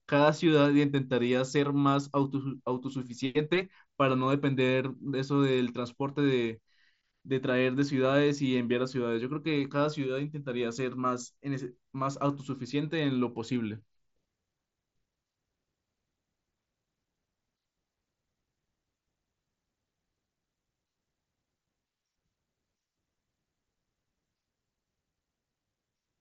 cada ciudad intentaría ser más autosu- autosuficiente para no depender de eso del transporte de, de traer de ciudades y enviar a ciudades. Yo creo que cada ciudad intentaría ser más, en ese- más autosuficiente en lo posible.